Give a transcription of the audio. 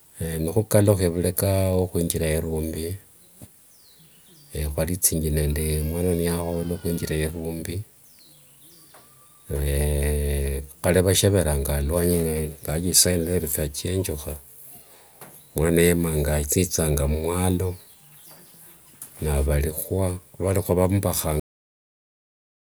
nikhukalukha vureka wokhwinjira erumbe khwalithingi nde mwana niyakhola khwinjira irumbi khale vasheveranga aluanyi, ingawaje isaino phindu fyachenjukha. Mwana yemanga, yathithanga umwalo navalikhua, khuvalikhua vamuvakhanga